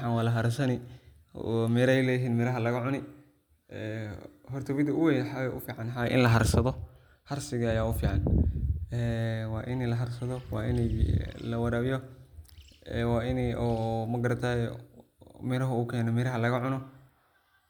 bahan waa la harsani oo miraha laga cuni een horta mida ugu weyn mxa waye ini laharsadho, oo harsiga aya ugu fican ee waini laharsado ,waini lawarabiyo ,waini oo magarataye miraha u keno oo miraha laga cuno